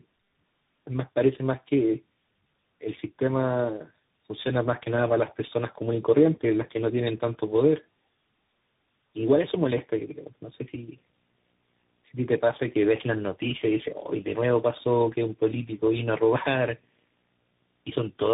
Más, parece más que el sistema funciona más que nada para las personas comunes y corrientes, las que no tienen tanto poder. Igual eso molesta, yo creo. No sé si, si a ti te pasa que ves las noticias y dices, hoy de nuevo pasó que un político vino a robar. Y son todas